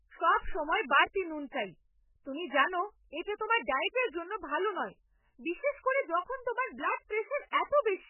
সবসময় বাড়তি নুন চাই! তুমি জানো এটা তোমার ডায়েটের জন্য ভালো নয়, বিশেষ করে যখন তোমার ব্লাড প্রেশার এত বেশি।